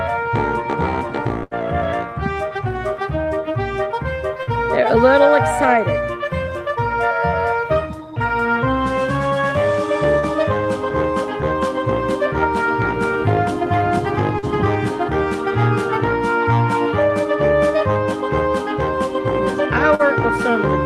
They're a little excited. I work with some of the